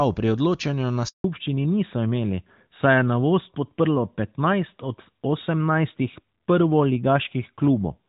pri odločanju na skupščini niso imeli, saj je novost podprlo petnajst od osemnajstih prvoligaških klubov.